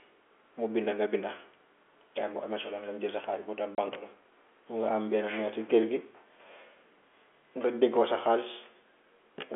mu bind nga binda, saa boo amee soxla nga dem jël sa xaalis boobu tam banque la. Mun nga am benn meer ci kër gi nga dénk ko sa xaalis nga